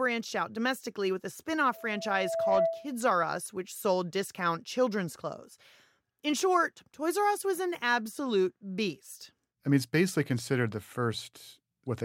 branched out domestically with a spin off franchise called Kids R Us, which sold discount children's clothes. In short, Toys R Us was an absolute beast. I mean, it's basically considered the first, what they